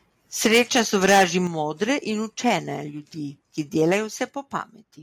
Sreča sovraži modre in učene ljudi, ki delajo vse po pameti.